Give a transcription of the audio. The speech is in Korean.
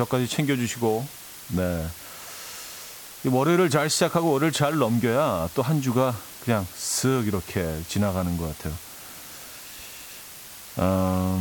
저까지 챙겨주시고, 네. 월요일을 잘 시작하고 월요일 잘 넘겨야 또 한 주가 그냥 쓱 이렇게 지나가는 것 같아요. 음,